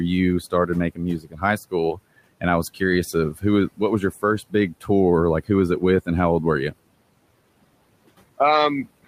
you started making music in high school, and I was curious of was what was your first big tour? Like who was it with, and how old were you? Um,